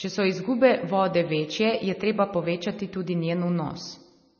Če so izgube vode večje, je treba povečati tudi njen vnos.